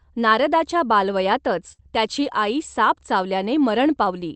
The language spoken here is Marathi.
नारदाच्या बालवयातच त्याची आई साप चावल्याने मरण पावली.